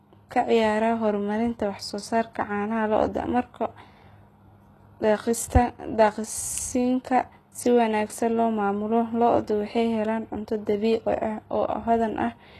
ka ciyaaraa horumarinta wax soo saarka caanaha lo'da. Marka daaqsinka si wanaagsan loo maamulo lo'du waxay helaan cunto dabiici ah oo hodan ku ah